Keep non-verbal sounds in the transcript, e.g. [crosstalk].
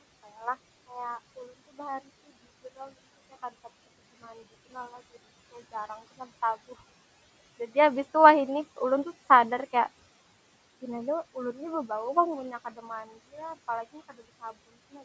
apa yo lah? Kaya ulun tu bahari tu jujur lah ulun tu kaya kada tapi ketuju mandi tu nah lo, jadi kaya jarang tu nah besabun. [laughs] Jadi habistu wahini ulun tu sadar kaya, pinanya ulun ni bebau pang munnya kada mandi lah. Apalagi mun kada besabun tu nah,